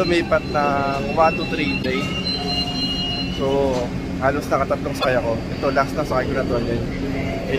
lumipat ng 1 to 3 train. So, halos nakatatlong sakay ako. Ito, last na sakay ko na to. Yun, yun